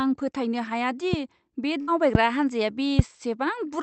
आं फोथायनो हायादि बे दावबायग्रा हानजाया बेसेबां